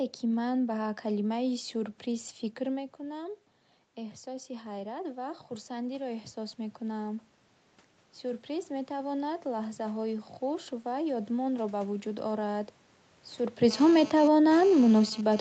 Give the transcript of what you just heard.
ки ман ба калимаи сюрприз фикр мекунам, эҳсоси ҳайрат ва хурсандиро эҳсос мекунам. Сюрприз метавонад лаҳзаҳои хуш ва ёдмонро ба вуҷуд орад. Сюрпризҳо метавонанд муносибатҳоро